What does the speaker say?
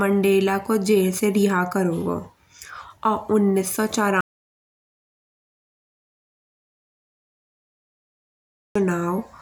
मंडेला को जेल से रिहा करो गओ। और उन्नीस सौ चौरानवे चुनाव